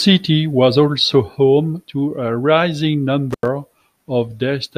city was also home to a rising number of